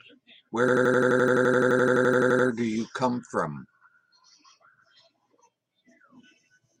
Where do you come from?